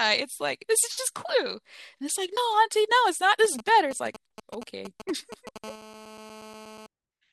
guy. It's like this is just Clue, and it's like no, Auntie, no, it's not. This is better. It's like okay,